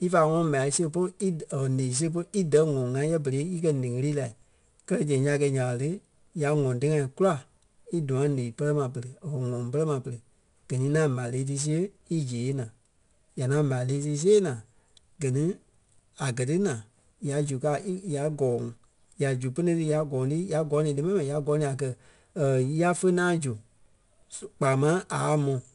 ífa ŋɔnɔ m̀á siɣe polu í ǹeɣii siɣe polu í dɛ̀ ŋɔŋ ŋa yɛ berei í kɛ ǹeɣii ɣili lai. Kɛlɛ zɛŋ ya gɛ́ nya ɓa le, nya ŋɔŋ téɣa kula í duâŋ ǹeɣii pɛlɛ ma pere or ŋuŋ pɛlɛ ma pere. Gɛ ni í ŋaŋ m̀á ǹeɣii ti siɣe ízee naa. Ya ŋaŋ m̀á ǹeɣii ti see na, gɛ ni a gɛ́ tí naa ya zu káa í- ya gɔ̀ɔŋ. Ya zu pene ti ya gɔ̀ɔŋ ti; ya gɔ́ɔŋ ni le mɛni ma; ya gɔ́ɔŋ ni a kɛ̀ ya fé ŋaŋ zu. So- kpaa máŋ aa mɔ́.